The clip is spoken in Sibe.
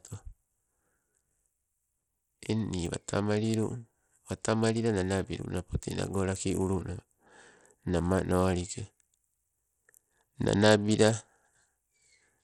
eng ni watamalilung, watamalila nanabilu napo te nago laki uluno. Namanolike nanabila